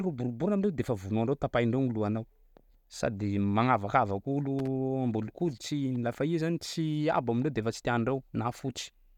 roborabora amindreode efa vonoindreo tapaindreo gny llohanao sady magnavakavak'olo>hesitation >mbolokoditry lafa iha zany tsy abo amindreo de efa tsy tiandreo na fotsy